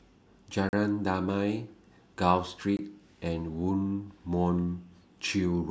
Jalan Damai Gul Street and Woo Mon Chew